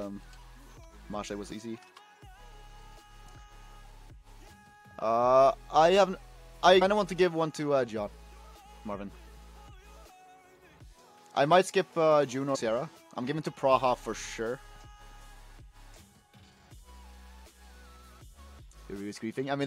Masha, was easy. Uh, I have... I kind of want to give one to uh, Gianna. Marvin. I might skip uh, June or Sierra. I'm giving to Praha for sure. Ryu is griefing. I mean,